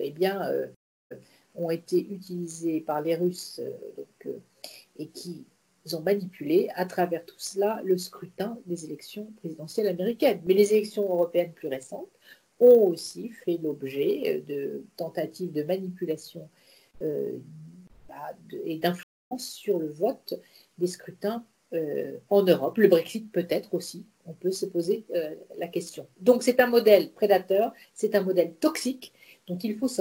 eh bien, euh, ont été utilisées par les Russes et qui ils ont manipulé à travers tout cela le scrutin des élections présidentielles américaines. Mais les élections européennes plus récentes ont aussi fait l'objet euh, de tentatives de manipulation euh, bah, et d'influence sur le vote des scrutins euh, en Europe. Le Brexit peut-être aussi, on peut se poser la question. Donc c'est un modèle prédateur, c'est un modèle toxique dont il faut